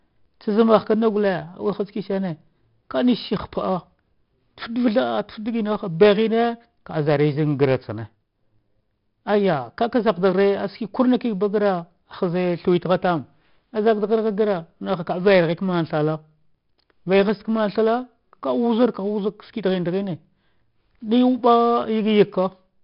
tsa zamekena qule wahartsane same kanbestsa ha pa'al da tafa dava dhava sta dauskefe baghan ka zarin zan gara tsane ie ka kasadaghe ske kuna kukba gra ea ka ka zagdagha ske kun a kuaba gara az tha we ghatam, azadagraghe gram kate valtana nazaveghe tuwa shke daghene ka viyar gha da mak tsala, meghasta man tsala kawuz ka wuza ske daine, beyube eyagyaje